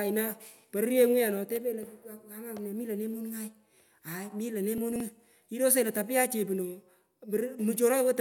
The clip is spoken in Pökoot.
kayna pororyengu yeno topenyi lo ngalechu lo kamamne mi lone monungay aa mi lone monungu irosengi tapia chepuno mure machonoi